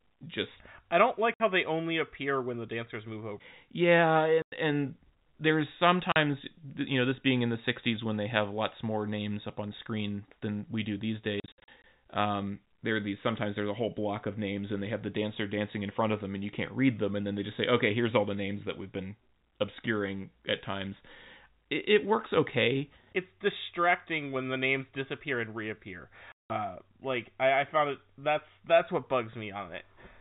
just I don't like how they only appear when the dancers move over. Yeah, and and there's sometimes you know this being in the 60s when they have lots more names up on screen than we do these days. Um, there are these sometimes there's a whole block of names and they have the dancer dancing in front of them and you can't read them and then they just say okay here's all the names that we've been obscuring at times it, it works okay it's distracting when the names disappear and reappear. Uh, like I, I, found it that's that's what bugs me on it.